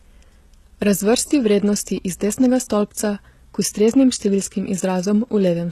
Razvrsti vrednosti iz desnega stolpca k ustreznim številskim izrazom v levem